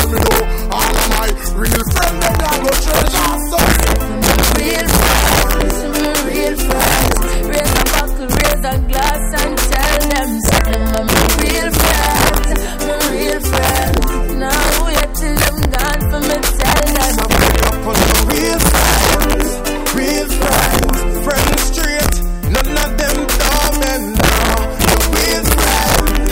me know, all of my real friend, them they go treasure. So, what's from them real friends, from real friends. Real a buckle, raise a glass and tell them So them are my real friends, my real friends Now wait till I'm gone for me tell them So big up on no real friends, real friends Friends straight, none of them don't now